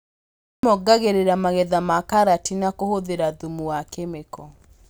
mongagĩrĩra magetha ma karati na kũhũthĩra thumu wa kemiko